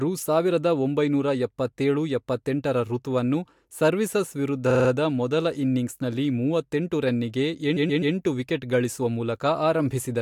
ಸಾವಿರದ ಒಂಬೈನೂರ ಎಪ್ಪತ್ತೇಳು ಎಪ್ಪತ್ತೆಂಟರ ಋತುವನ್ನು ಸರ್ವಿಸಸ್ ವಿರುದ್ಧದ ಮೊದಲ ಇನ್ನಿಂಗ್ಸ್ನಲ್ಲಿ ಮೂವತ್ತೆಂಟು ರನ್ನಿಗೆ ಎಂಟು ವಿಕೆಟ್ ಗಳಿಸುವ ಮೂಲಕ ಆರಂಭಿಸಿದರು.